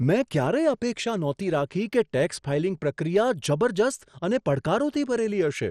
મેં ક્યારેય અપેક્ષા નહોતી રાખી કે ટેક્સ ફાઇલિંગ પ્રક્રિયા જબરજસ્ત અને પડકારોથી ભરેલી હશે.